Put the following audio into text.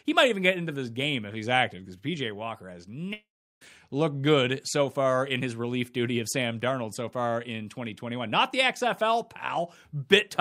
he might even get into this game if he's active because PJ Walker has Nat. Look good so far in his relief duty of Sam Darnold so far in 2021. Not the XFL, pal. Bit